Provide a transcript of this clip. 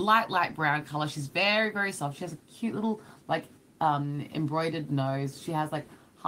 light, light brown color. She's very, very soft. She has a cute little, like, um, embroidered nose. She has, like,